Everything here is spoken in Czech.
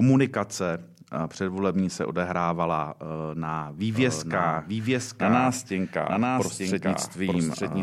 komunikace předvolební se odehrávala e, na vývězkách, na nástěnkách prostřednictvím, e,